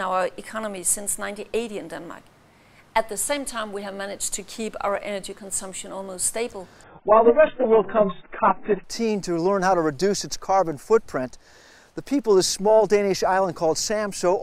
our economy since 1980 in Denmark. At the same time, we have managed to keep our energy consumption almost stable. While the rest of the world comes to COP15 to learn how to reduce its carbon footprint, the people of this small Danish island called Samsø